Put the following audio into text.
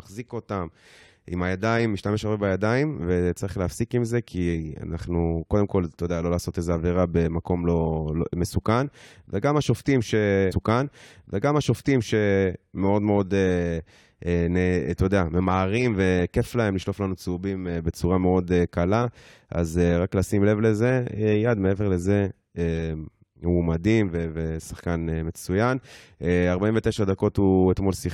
מחזיק אותם. עם הידיים, משתמש הרבה בידיים, וצריך להפסיק עם זה, כי אנחנו, קודם כל, אתה יודע, לא לעשות איזו עבירה במקום לא, לא מסוכן, וגם השופטים שמאוד מאוד, אה, אה, נה, אתה יודע, ממהרים וכיף להם לשלוף לנו צהובים אה, בצורה מאוד אה, קלה, אז אה, רק לשים לב לזה, אה, יד מעבר לזה. אה, הוא מדהים ו- ושחקן אה, מצוין. 49 אה, דקות הוא אתמול שיחק,